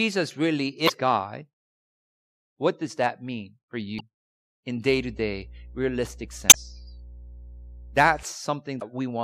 Jesus really is God, what does that mean for you in day to day realistic sense? That's something that we want,